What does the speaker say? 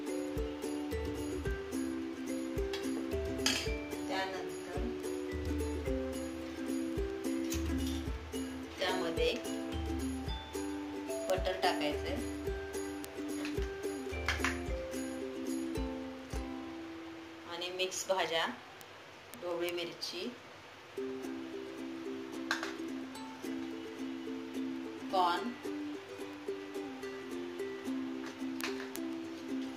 butter टाकायचे आणि mix भाज्या ढोबळी मिरची कॉर्न